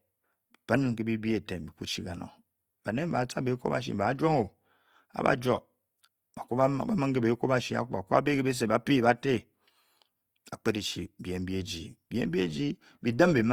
piaun ke bibe eten bii chi chanong bane'bacha ekwusash ube ba junog-o. kei ba jou. ba mu ekwabashi ba'bi bise ba'pee bc ti ba kpet e-chi biem nbi eji biem eji bi dim bi